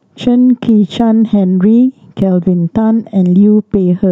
Chen Kezhan Henri Kelvin Tan and Liu Peihe